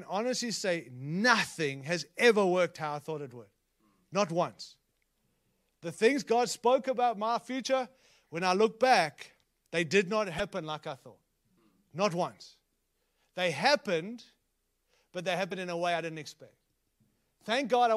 honestly say, nothing has ever worked how I thought it would. Not once. The things God spoke about my future, when I look back, they did not happen like I thought. Not once. They happened, but they happened in a way I didn't expect. Thank God I